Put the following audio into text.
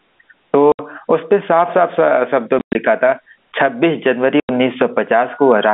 तो उस पे साफ साफ शब्दों में लिखा था 26 जनवरी 1950 को वह